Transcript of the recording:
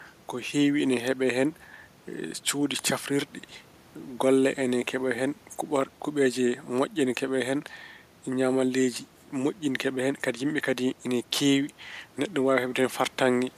ko heewi ina heɓee hen. Cuuɗi cafrirɗi, golle ine keɓee hen, kuɓ- kubeeje moƴƴe ine keɓee hen, ñaamalleeji moƴƴi ina keɓee hen. Kadi yimɓe kadi ina keewi. Neɗɗo ina waawi heɓde hen fartaŋŋe